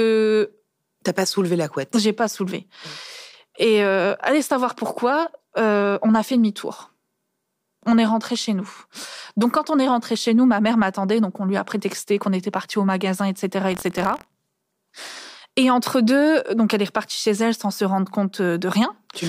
que. T'as pas soulevé la couette. J'ai pas soulevé. Et euh, allez savoir pourquoi, euh, on a fait demi-tour. On est rentré chez nous. Donc, quand on est rentré chez nous, ma mère m'attendait, donc on lui a prétexté qu'on était parti au magasin, etc., etc. Et entre deux, donc elle est repartie chez elle sans se rendre compte euh, de rien. Tu